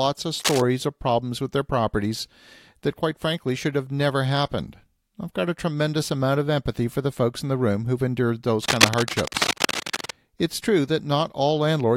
lots of stories of problems with their properties that, quite frankly, should have never happened. I've got a tremendous amount of empathy for the folks in the room who've endured those kind of hardships. It's true that not all landlords